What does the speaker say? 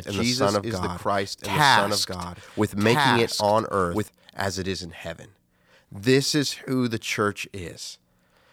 Jesus is the Christ and the Son of God, tasked with making it on earth as it is in heaven. This is who the church is.